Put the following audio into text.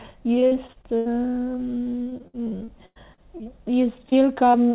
jest mm, jest wielka. Mm,